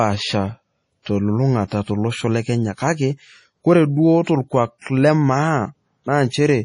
oopaasha te lulung'ata te oosho le Kenya kake, ore duo tolkuaak le maa. naa nchere